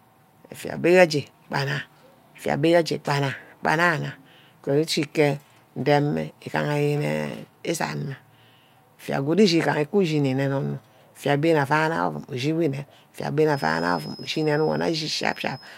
effia begga aje bana. effia begga aje bana. bana na, effia gud achi ke ndem meh îganne yener isan'ma. effía gud achi îgana ushi nni nene onor. effia beni auana ke ouum ushi we ínen. effia bani auana ke ouum ushi înen wo. nne achi sharp-sharp.